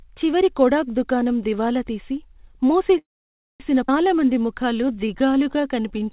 చివరి కొడాక్ దుకాణం దివాలా తీసి, మూసేసినప్పుడు చాలా మంది ముఖాలు దిగాలుగా కనిపించాయి.